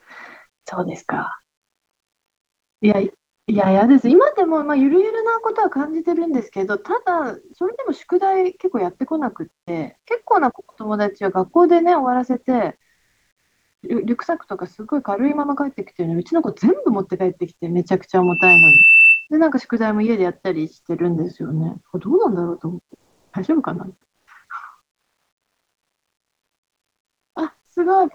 そうですか。いや、いや、嫌です。今でも、まあ、ゆるゆるなことは感じてるんですけど、ただ、それでも宿題結構やってこなくって、結構なお友達は学校でね、終わらせて、リュ、リュックサックとかすごい軽いまま帰ってきてるのに、うちの子全部持って帰ってきて、めちゃくちゃ重たいのに。で、なんか宿題も家でやったりしてるんですよね。これどうなんだろうと思って。大丈夫かなあ、すごい